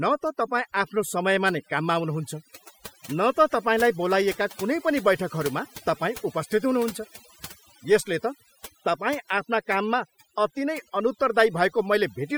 न त तपाईँ आफ्नो समयमा नै काममा आउनु हुन्छ न त तपाईँलाई बोलाइएका कुनै पनि बैठकहरूमा तपाईँ उपस्थित हुनुहुन्छ, यसले त तपाईँ आफ्ना काममा अति नै अनुत्तरदायी भएको मैले